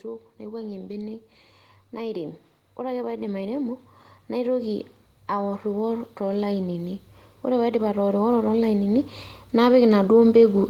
naiwuang`ie mbenek nairem. Ore ake pee aidip airemo naitoki aworiwor too lainini ore pee aidip atoworiworo too lainini napik inaduo mpeku